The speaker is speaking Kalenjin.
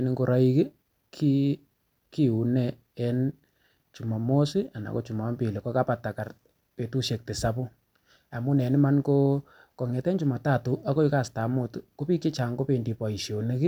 ngoroik kiune en jumamos anan ko jumampili kokabata betusiek tisapu amun en Iman kongeten jumatatu agoi kastab muut ko bik Che Chang kobendi boisionik